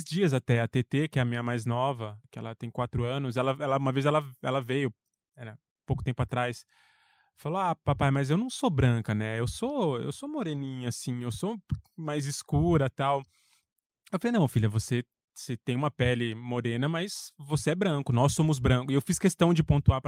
dias até, a TT, que é a minha mais nova, que ela tem quatro anos, ela, ela uma vez ela, ela veio, era pouco tempo atrás, Falou: "Ah, papai, mas eu não sou branca, né? Eu sou, eu sou moreninha assim, eu sou mais escura, tal". Eu falei: "Não, filha, você você tem uma pele morena, mas você é branco, nós somos brancos". E eu fiz questão de pontuar